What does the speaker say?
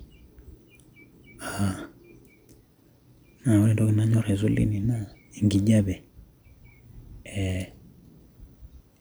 aa naa ore entoki nanyor aisul teina naa